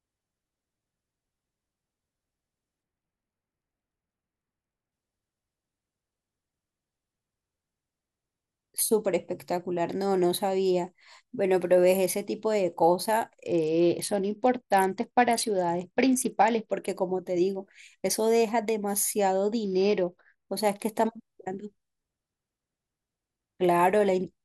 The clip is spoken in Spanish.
Súper espectacular, no, no sabía. Bueno, pero ves, ese tipo de cosas eh, son importantes para ciudades principales porque como te digo, eso deja demasiado dinero. O sea, es que estamos hablando, claro, la industria